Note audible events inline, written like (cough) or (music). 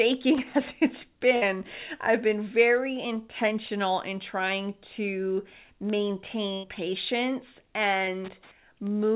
(laughs) as it's been, I've been very intentional in trying to maintain patience and